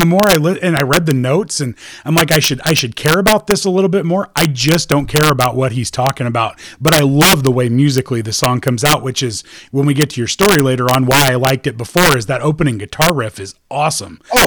the more I li- and I read the notes and I'm like I should I should care about this a little bit more. I just don't care about what he's talking about. But I love the way musically the song comes out, which is when we get to your story later on why I liked it before is that opening guitar riff is awesome. Oh,